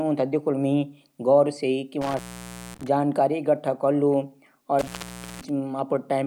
चलाला। शुरू शुरू मा उं दगडी अफ रोलू। और हल्कू